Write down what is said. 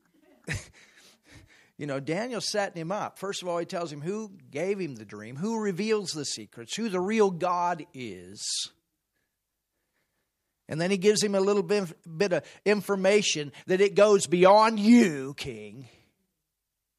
you know, Daniel's setting him up. First of all, he tells him who gave him the dream, who reveals the secrets, who the real God is. And then he gives him a little bit, bit of information that it goes beyond you, king.